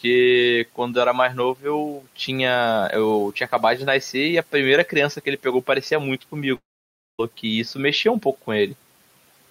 porque quando era mais novo eu tinha. Eu tinha acabado de nascer e a primeira criança que ele pegou parecia muito comigo. que isso mexia um pouco com ele.